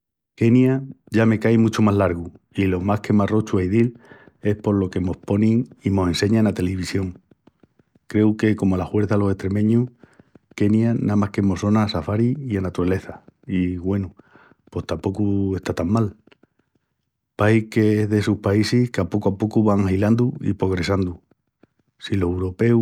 Kenia ya me cai muchu más largu i lo más que m'arrochu a izil es pos lo que mos ponin i mos enseñan ena telivisión. Creu que, comu ala huerça los estremeñus, Kenia namás que mos sona a safaris i a naturaleza i, güenu, pos tapocu no está tan mal. Pahi qu'es d'essus paísis qu'a pocu a pocu van ahilandu i pogressandu. Si los uropeus